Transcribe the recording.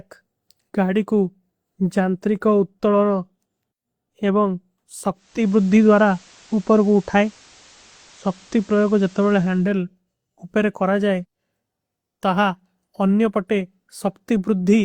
ଜାକ ଗାଡୀ କୋ ଜାଂତରୀ କୋ ଉତ୍ତଡ। ଔର ଏବଂ ସକ୍ତି ବୁରୁଦ୍ଧୀ ଦ୍ଵାରା ଉପର କୋ ଉଠାଏ। ସକ୍ତି ପ୍ରଵଯ କୋ ଜଟରଵଲ ହେଂଡଲ ଉପରେ କରା। ଜାଏ ତହାଁ ଅନ୍ଯୋ ପଟେ ସକ୍ତି ବୁରୁଦ୍ଧୀ